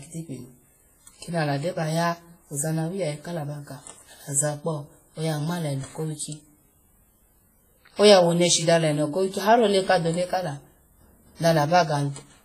kitikpi ni kuni alagyo baya ozana wiyeye kala gyo ba ka ala zakpo oya nwala eno kowiki, oya woneshi dala har ole kadole kala nala bagani